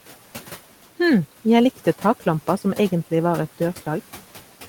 Hm, jeg likte taklampa som egentlig var et dørslag.